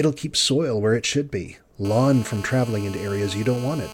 It'll keep soil where it should be, lawn from traveling into areas you don't want it,